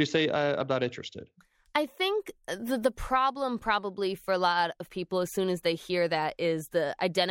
you say, I'm not interested. I think the the problem probably for a lot of people as soon as they hear that is the